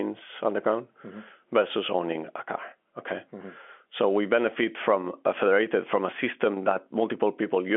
trains, underground, mm-hmm. versus owning a car. Okay. Mm-hmm. So we benefit from a uh, federated, from a system that multiple people